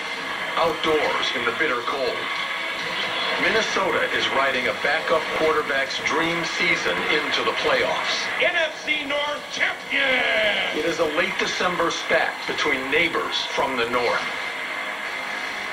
outdoors in the bitter cold. Minnesota is riding a backup quarterback's dream season into the playoffs. NFC North champion! It is a late December spat between neighbors from the North.